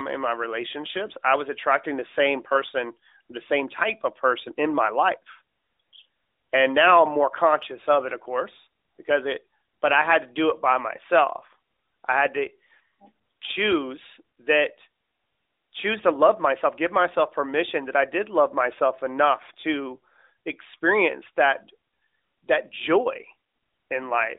in my relationships i was attracting the same person the same type of person in my life and now i'm more conscious of it of course because it but i had to do it by myself i had to choose that choose to love myself give myself permission that i did love myself enough to experience that that joy in life.